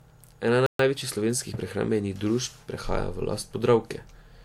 Ena največjih slovenskih prehrambenih družb prehaja v last Podravke.